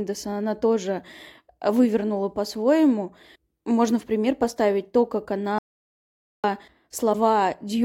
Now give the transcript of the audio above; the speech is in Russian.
Леонидаса она тоже вывернула по-своему. Можно в пример поставить то, как она слова